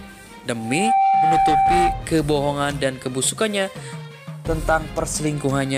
demi menutupi kebohongan dan kebusukannya tentang perselingkuhannya